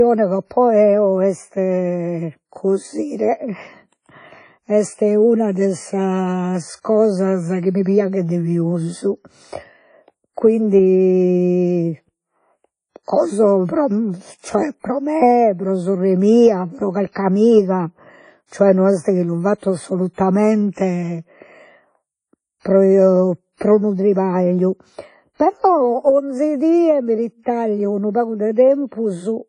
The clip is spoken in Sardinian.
chi apo eo est cosire, est una de sas cosas chi mi piaghet pius, quindi coso pro me pro sorre mia pro calchi amiga, cioè no est chi lu fatto assolutamente pro pro unu tribagliu, però 'onzi die mi retaglio unu pagu de tempus